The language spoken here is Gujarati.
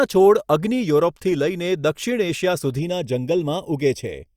છોડ અગ્નિ યુરોપથી લઈને દક્ષિણ એશિયા સુધીનાં જંગલમાં ઊગે છે.